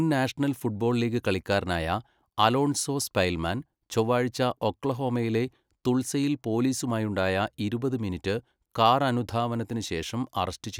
national football league കളിക്കാരനായ Alonzo സ്പെൽമാന് ചൊവ്വാഴ്ച ഒക്ലഹോമയിലെ തുൾസയിൽ പൊലീസുമായുണ്ടായ ഇരുപത് മിനിറ്റ് കാറനുധാവനത്തിനുശേഷം അറസ്റ്റ്